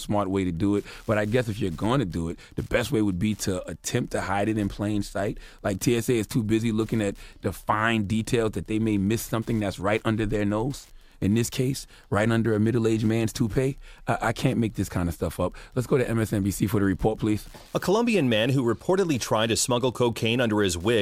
smart way to do it, but I guess if you're going to do it, the best way would be to attempt to hide it in plain sight. Like TSA is too busy looking at the fine details that they may miss something that's right under their nose in this case, right under a middle aged man's toupee. I-, I can't make this kind of stuff up. Let's go to MSNBC for the report, please. A Colombian man who reportedly tried to smuggle cocaine under his wig